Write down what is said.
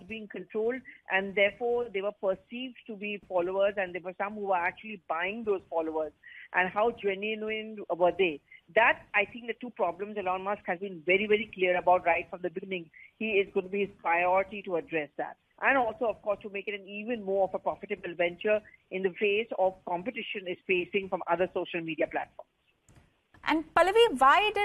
being controlled, and therefore they were perceived to be followers, and there were some who were actually buying those followers. And how genuine were they? that I think the two problems Elon Musk has been very, very clear about right from the beginning. He is going to be his priority to address that. And also, of course, to make it an even more of a profitable venture in the face of competition is facing from other social media platforms. And Pallavi, why did